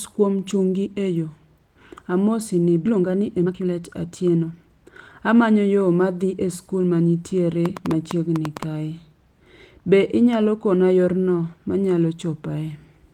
kuom chungi eyo. Amosi ni iluonga ni Emmaculate Atieno. Amanyo yoo madhi e skul mantiere machiegni kae. Be inyalo kona yorno manyalo chopae.